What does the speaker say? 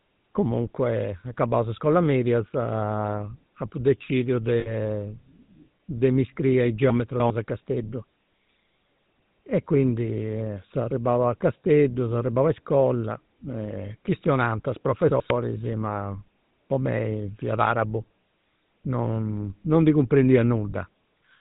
Comunque acabaus is iscolas medias apu decidiu de de mi iscriri a i' geometras a casteddu. E quindi seu arribau a casteddu seu arribau a iscola chistionant is professoris ma po mei fiat arabu, non non ndi cumprendia nudda.